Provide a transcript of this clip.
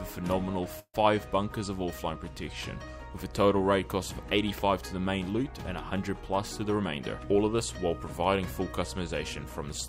a phenomenal 5 bunkers of offline protection, with a total raid cost of 85 to the main loot and 100 plus to the remainder. All of this while providing full customization from the